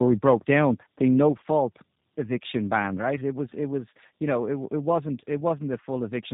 where we broke down the no fault eviction ban, right? It was it was you know it, it wasn't it wasn't a full eviction